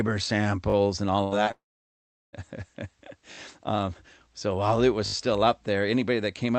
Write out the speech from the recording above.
samples and all of that um, so while it was still up there, anybody that came